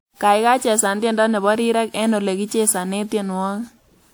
Gaigai chesan tyendo nebo rirek eng olegichesane tyenwogik